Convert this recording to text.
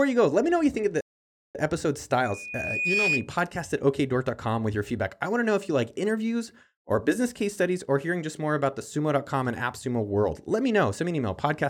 you go, let me know what you think of the episode styles. Uh, email me, podcast at okdork.com with your feedback. I want to know if you like interviews or business case studies or hearing just more about the sumo.com and AppSumo world, let me know. Send me an email, podcast